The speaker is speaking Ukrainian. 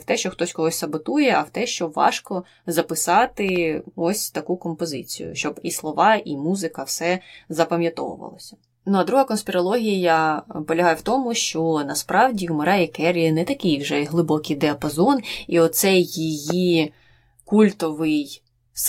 в те, що хтось когось саботує, а в те, що важко записати ось таку композицію, щоб і слова, і музика все запам'ятовувалося. Ну а друга конспірологія полягає в тому, що насправді у Мираї Керрі не такий вже глибокий діапазон, і оцей її культовий